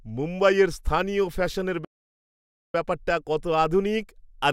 মুম্বইয়ের স্থানীয় ফ্যাশনের ব্যাপারটা কত আধুনিক আর